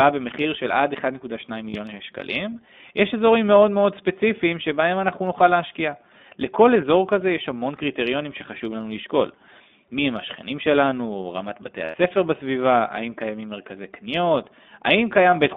במחיר של עד 1.2 מיליון שקלים, יש אזורים מאוד מאוד ספציפיים שבהם אנחנו נוכל להשקיע. לכל אזור כזה יש המון קריטריונים שחשוב לנו לשקול. מי הם השכנים שלנו, רמת בתי הספר בסביבה, האם קיימים מרכזי קניות, האם קיים בית